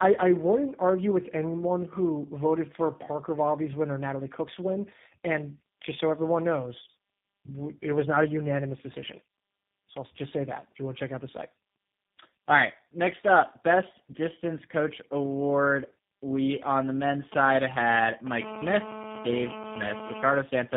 I I wouldn't argue with anyone who voted for Parker Valby's win or Natalie Cook's win. And just so everyone knows, it was not a unanimous decision. So I'll just say that if you want to check out the site. All right, next up, best distance coach award. We on the men's side had Mike Smith, Dave Smith, Ricardo Santos,